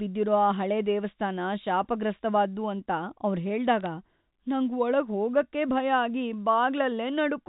ಆ ಹಳೇ ದೇವಸ್ಥಾನ ಶಾಪಗ್ರಸ್ತವಾದ್ದು ಅಂತ‌ ಅವ್ರ್ ಹೇಳ್ದಾಗ ನಂಗ್‌ ಒಳಗ್‌ ಹೋಗಕ್ಕೇ ಭಯ ಆಗಿ ಬಾಗ್ಲಲ್ಲೇ ನಡುಗ್ಕೊಂಡ್